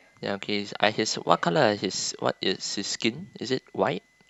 ya okay I his what kind of his what is his skin is it white